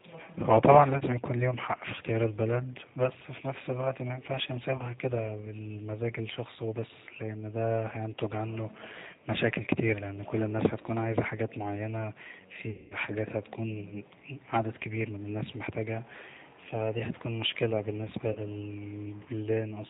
هو طبعا لازم يكون ليهم حق في اختيار البلد بس في نفس الوقت مينفعش نسيبها كده بالمزاج الشخص وبس لان دا هينتج عنده مشاكل لأن كل الناس هتكون عايزة حاجة معينة في حاجات هتكون عدد كبير من الناس محتاجها ف دي هتكون مشكلة بالنسبة للبلدان